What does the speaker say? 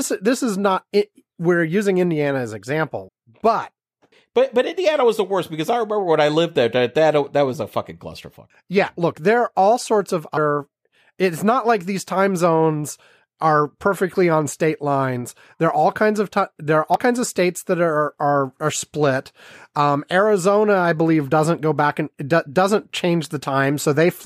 this this is not. It, we're using Indiana as example, but but but Indiana was the worst because I remember when I lived there that that, that was a fucking clusterfuck. Yeah, look, there are all sorts of other. It's not like these time zones are perfectly on state lines. There are all kinds of t- there are all kinds of states that are are are split. Um, Arizona, I believe, doesn't go back and d- doesn't change the time, so they